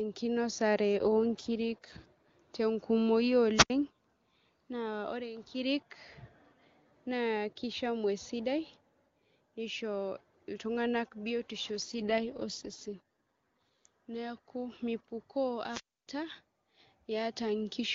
enkinosare onkiri tenkumoyu oleng, naa ore nkirik, naa kishamu esidai nisho iltung'anak biotisho sidai osesen. Neeku mipukoo aikata iyata nkishu